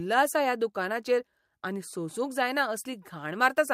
आसा ह्या दुकानाचेर आनी सोंसूंक जायना असली घाण मारता